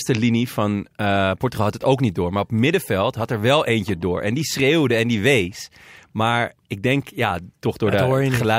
linie van eh, Portugal had het ook niet door. Maar op middenveld had er wel eentje door. En die schreeuwde en die wees. Maar ik denk, ja, toch door de het geluid